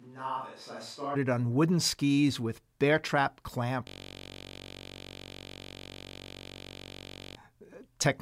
novice. I started on wooden skis with bear trap clamps,